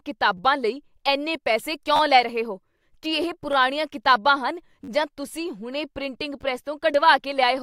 ਕਿਤਾਬਾਂ ਲਈ ਇੰਨੇ ਪੈਸੇ ਕਿਉਂ ਲੈ ਰਹੇ ਹੋ? ਕੀ ਇਹ ਪੁਰਾਣੀਆਂ ਕਿਤਾਬਾਂ ਹਨ ਜਾਂ ਤੁਸੀਂ ਹੁਣੇ ਪ੍ਰਿੰਟਿੰਗ ਪ੍ਰੈੱਸ ਤੋਂ ਕਢਵਾ ਕੇ ਲਿਆਏ ਹੋ?